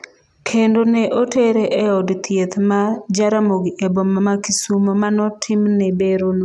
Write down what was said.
kendo ne otere eod thieth ma Jaramogi eboma ma Kisumo, manotimne berono